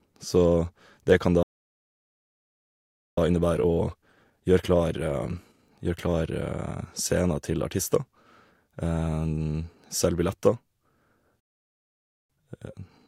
Så det kan da innebære å gjøre klar gjøre klar scenen til artister, selge billetter,